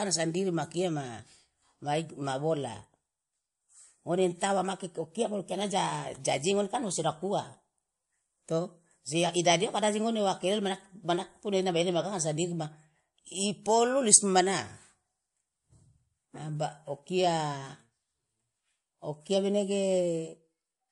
sandiri ma kia ma ma wola ngone entah wa make okia bolo kia na ja je kan ngone wosi odakuwa to so idadi oka aje ngone wa kelelo madake ena imagakana sandiri ipolulu ismomana okia okia menege